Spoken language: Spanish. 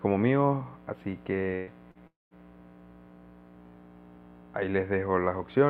como míos, así que ahí les dejo las opciones.